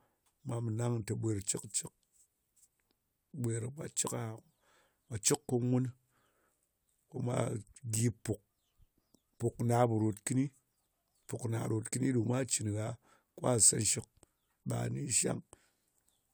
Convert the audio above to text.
mwa pò nang kɨnɨ tè ɓwer cɨk-cɨk. Ɓwer mwa cɨk aha. Mwa cɨk kò mun. Ko mwa gyi pùk ne ya pò ròt kɨni. Pùk ne ye gha pò ròt kɨni ɗo mwa cɨn ngha. Kwà sè shɨk, ɓa ni shang.